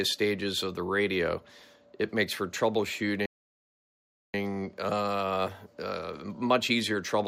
stages of the radio. It makes for troubleshooting, uh, uh, much easier